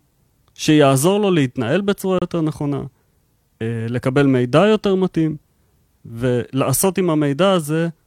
שיעזור לו להתנהל בצורה יותר נכונה, אה, לקבל מידע יותר מתאים, ולעשות עם המידע הזה